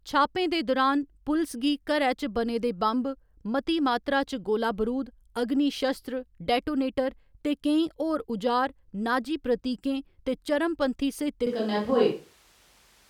छापें दे दुरान, पुलस गी घैर च बने दे बम्ब, मती मात्तरा च गोला बरूद, अगनी शस्त्र, डेटोनेटर ते केईं होर उजार, नाजी प्रतीकें ते चरमपंथी साहित्य कन्नै थ्होए।